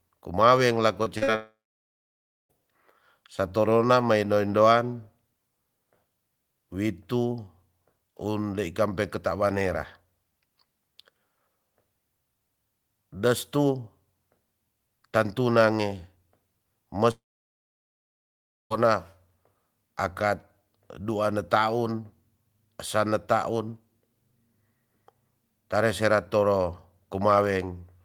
kumaweng lako cerana satorona ma endo endo an witu un dei kampe keta wanera des tu tantu nange mese satorona akat dua ne taun sa ne taun tare sera toro kumaweng